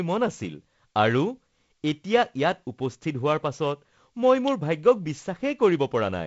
মন আছিল আৰু এতিয়া ইয়াত উপস্থিত হোৱাৰ পাছত মই মোৰ ভাগ্যক বিশ্বাসেই কৰিব পৰা